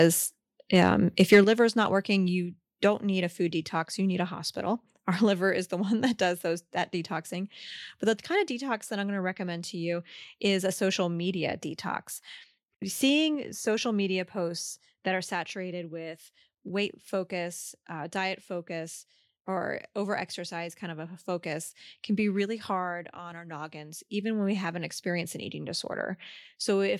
because um, if your liver is not working, you don't need a food detox. You need a hospital. Our liver is the one that does those that detoxing. But the kind of detox that I'm going to recommend to you is a social media detox. Seeing social media posts that are saturated with weight focus, uh, diet focus, or over exercise kind of a focus can be really hard on our noggins, even when we haven't experienced an eating disorder. So if